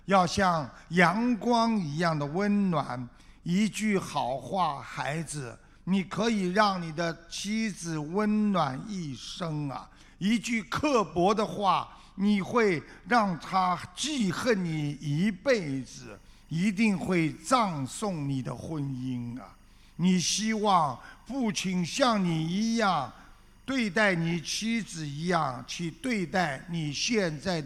要像阳光一样的温暖。一句好话，孩子，你可以让你的妻子温暖一生啊！一句刻薄的话，你会让他记恨你一辈子，一定会葬送你的婚姻啊！你希望父亲像你一样。对待你妻子一样去对待你现在